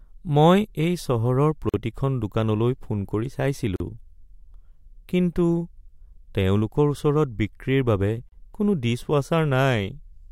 মই এই চহৰৰ প্ৰতিখন দোকানলৈ ফোন কৰি চাইছিলোঁ, কিন্তু তেওঁলোকৰ ওচৰত বিক্ৰীৰ বাবে কোনো ডিছৱাশ্বাৰ নাই।